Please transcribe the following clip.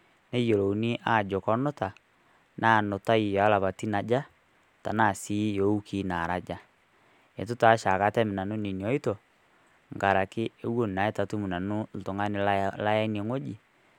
neyolouni aajo kenuta, naa nutai o lapaitin aja, tanaa sii noo iwikii naara aja. Eitu taa ake oshiake nanu atum nena oito, nkarraiki ewuen eitu naa nanu atum oltung'ani laya ine wueji,